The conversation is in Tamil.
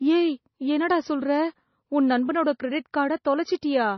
ஏய் என்னடா சொல்றே... உன் நண்பனோட க்ரெடிட் கார்ட தொலச்சிட்டியா...